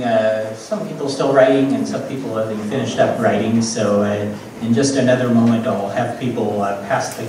uh, some people still writing and some people having finished up writing, so uh, in just another moment I'll have people uh, pass the